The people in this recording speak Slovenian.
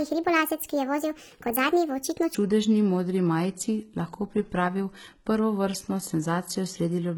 hribolazec, ki je vozil kot zadnji v očitno čudežni modri majici, lahko pripravil prvovrstno senzacijo sredi